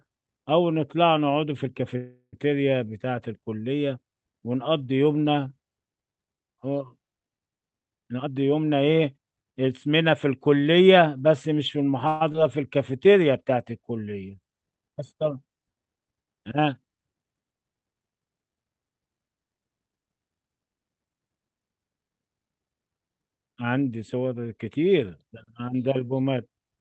أو نطلع نقعدوا في الكافيتيريا بتاعة الكلية ونقضي يومنا أه، نقضي يومنا إيه اسمنا في الكلية بس مش في المحاضرة في الكافيتيريا بتاعة الكلية أصلا ها عندي صور كتير عندي ألبومات